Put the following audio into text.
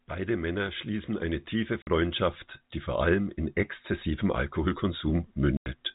Beide Männer schließen eine tiefe Freundschaft, die vor allem in exzessivem Alkoholkonsum mündet.